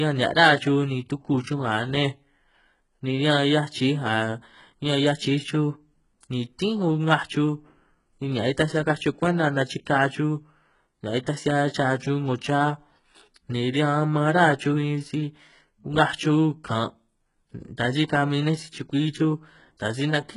ñan nihia' ra chuj ni tuku chuj nga nej, ni ñan 'hiaj chij a ñan 'hiaj chij chuj ni tínj u ngaj chuj ni a' nitaj si akaj chuj kwenta nachikaj chuj a', nitaj si 'hia cha chuj 'ngo cha ni riñan aman ra chuj bin si ngaj chuj kan' nda si ka'min nej sichu'kwui chuj ta si nakín